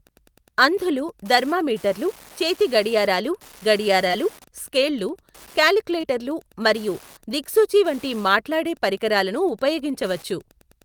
అంధులు థర్మామీటర్లు, చేతి గడియారాలు, గడియారాలు, స్కేళ్ళు, కాలిక్యులేటర్లు మరియు దిక్సూచి వంటి మాట్లాడే పరికరాలను ఉపయోగించవచ్చు.